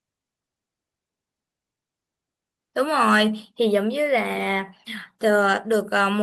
Đúng rồi, thì giống như là Tờ- được ờ, một